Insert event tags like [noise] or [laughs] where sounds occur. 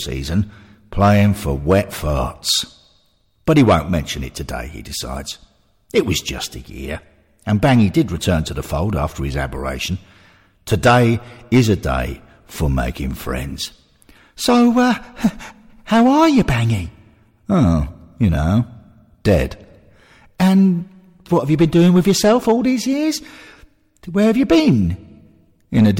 season playing for wet farts. But he won't mention it today, he decides. It was just a year, and Bangy did return to the fold after his aberration. Today is a day for making friends. So, uh, [laughs] how are you, Bangy? Oh, you know, dead. And what have you been doing with yourself all these years? Where have you been? In a